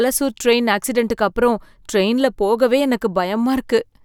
Balasore train ஆக்சிடன்டுக்கு அப்புறம் ட்ரெயின்ல போகவே எனக்கு பயமா இருக்கு.